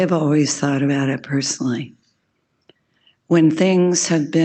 have always thought about it personally. When things have